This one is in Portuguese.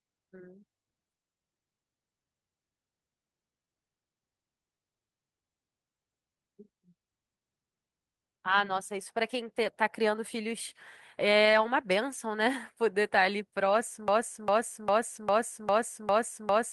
Ah, nossa, isso para quem te- tá criando filhos é uma bênção, né? Poder estar ali próximo,